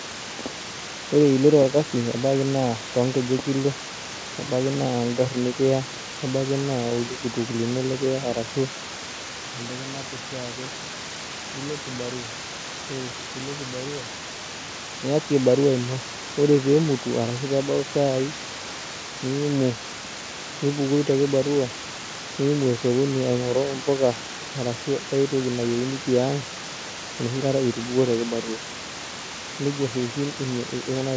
Wore iloito orkasi, ebaiki naa toonkejek ilo, nebaki naa enkari nikiya, nebaki naa oltuktuk lino likiya arashu olikinap oshiake. Nilo kibarua, nias kibarua ino. Wore pee emutu arashu peebau isai, niimu, nipuku te kibarua niimu osokoni aingorru impuka arashu aitoki nayieuni tiang, enoshikata itupukuo te kibarua. Nejia oshia ikunari